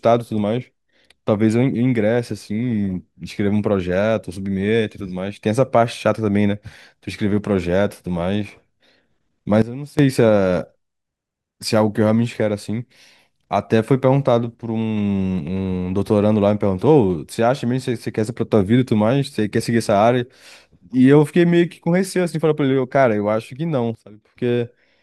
estado e tudo mais. Talvez eu in- ingresse, assim, escreva um projeto, submeta e tudo mais. Tem essa parte chata também, né? Tu escrever o projeto e tudo mais. Mas eu não sei se é, se é algo que eu realmente quero, assim. Até foi perguntado por um, um doutorando lá, me perguntou, "Ô, você acha mesmo que você você quer essa pra tua vida e tudo mais? Você quer seguir essa área? E eu fiquei meio que com receio, assim, falar pra ele, "Eu, cara, eu acho que não, sabe? Porque